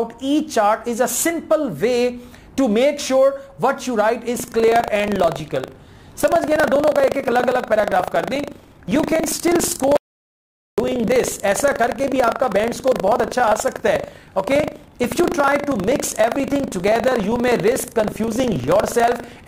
E chart is a simple way to make sure what you write is clear and logical समझ गए ना दोनों का एक एक अलग अलग पैराग्राफ कर दें you can still score doing this ऐसा करके भी आपका बैंड स्कोर बहुत अच्छा आ सकता है okay okay? If you try to mix everything together, you may risk confusing yourself